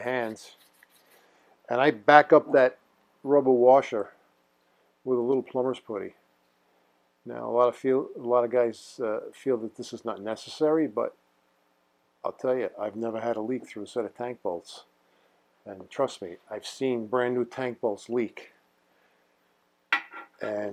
hands. And I back up that rubber washer with a little plumber's putty. Now, a lot of, feel, a lot of guys uh, feel that this is not necessary, but I'll tell you, I've never had a leak through a set of tank bolts. And trust me, I've seen brand new tank bolts leak. And